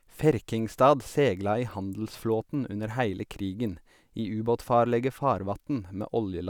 Ferkingstad segla i handelsflåten under heile krigen, i ubåtfarlege farvatn , med oljelast